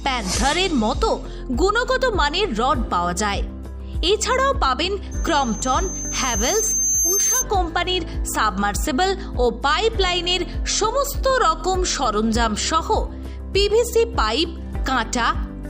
প্যান্থারের মতো গুণগত মানের রড পাওয়া যায় এছাড়াও পাবেন ক্রমটন হ্যাভেলস উষা কোম্পানির সাবমার্সেবল ও পাইপলাইনের সমস্ত রকম সরঞ্জাম সহ পিভিসি পাইপ কাঁটা